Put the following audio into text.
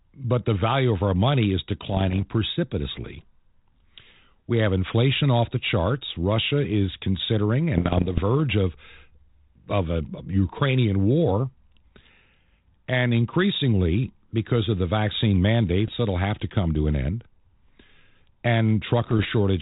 but the value of our money is declining precipitously. We have inflation off the charts. Russia is considering and on the verge of of a Ukrainian war. And increasingly, because of the vaccine mandates that'll have to come to an end, and trucker shortages